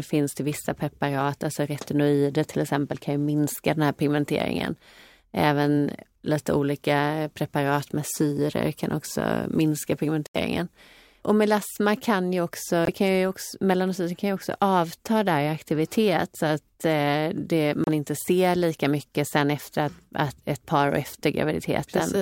finns det vissa preparat, alltså retinoider till exempel, kan ju minska den här pigmenteringen. Även lite olika preparat med syror kan också minska pigmenteringen. Och melasma kan ju också, det kan ju också, melanocyter kan ju också avta där i aktivitet så att eh, det, man inte ser lika mycket sen efter att, att ett par och efter graviditeten.